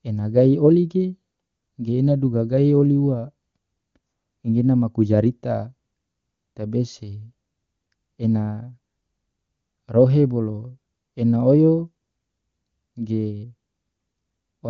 ena gai oli ge. ge ena duga gahi oli ua gena maku jarita tabe se ena rohe bolo ena oyo ge